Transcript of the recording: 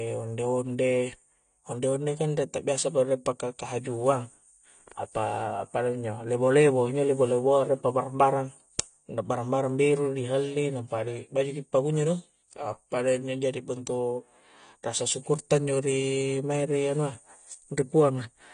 e' onde-onde' onde-onde' kan re' ta' biasa pa' pakahajuang apa, pada minjo' lebo-lebo injo' lebo-lebo'a re' pa' pabarang re' barang-barang beru' ri' helli' nappa' ri' baju' pakunjo' do, kah pada injo' njo' di bentuk' rasa sukur ta injo' ri maeng' ri anu'a ri' puanga'